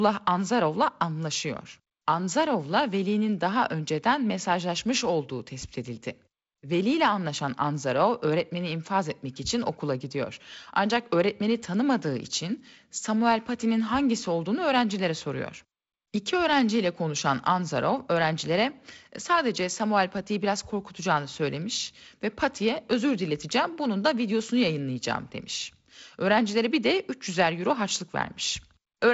Anzarov'la anlaşıyor. Anzarov'la Veli'nin daha önceden mesajlaşmış olduğu tespit edildi. Veli ile anlaşan Anzaro öğretmeni infaz etmek için okula gidiyor. Ancak öğretmeni tanımadığı için Samuel Paty'nin hangisi olduğunu öğrencilere soruyor. İki öğrenciyle konuşan Anzarov öğrencilere sadece Samuel Paty'yi biraz korkutacağını söylemiş ve Pati'ye özür dileteceğim bunun da videosunu yayınlayacağım demiş. Öğrencilere bir de 300'er euro harçlık vermiş.